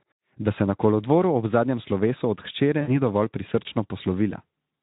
Da se na kolodvoru ob zadnjem slovesu od hčere dovolj prisrčno poslovila.